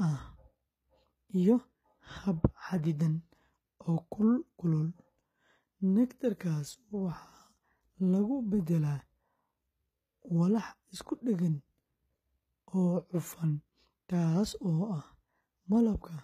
ah iyo hab xadidan oo kul-kulul, neectar-kaas waxaa lagu beddelaa walax isku dheggan oo cufan, taasoo ah malabka